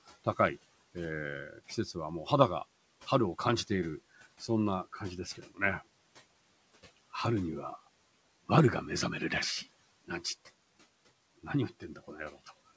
高い、え季節はもう肌が春を感じているそんな感じですけれどもね。春には悪が目覚めるらしいなんちって何を言ってんだこの野郎と